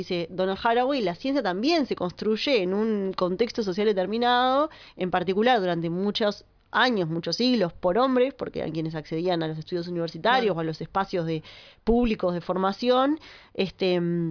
dice Donald Haraway, la ciencia también se construye en un contexto social determinado, en particular durante muchos años, muchos siglos, por hombres, porque eran quienes accedían a los estudios universitarios o a los espacios de, públicos de formación, este mm,